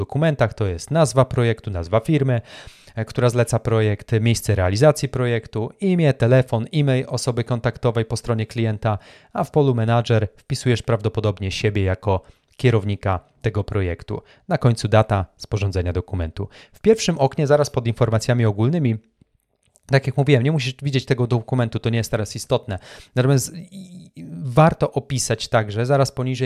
dokumentach, to jest nazwa projektu, nazwa firmy, e, która zleca projekt, miejsce realizacji projektu, imię, telefon, e-mail osoby kontaktowej po stronie klienta, a w polu menadżer wpisujesz prawdopodobnie siebie jako kierownika tego projektu. Na końcu data sporządzenia dokumentu. W pierwszym oknie, zaraz pod informacjami ogólnymi, tak jak mówiłem, nie musisz widzieć tego dokumentu, to nie jest teraz istotne. Natomiast warto opisać także, zaraz poniżej